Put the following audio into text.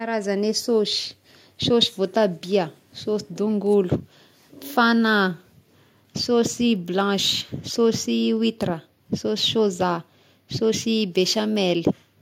Karazagne sôsy: sôsy voatabia, sôsy dongolo, fagnà, sôsy blanche, sôsy witra, sôsy sôza, sôsy besamely.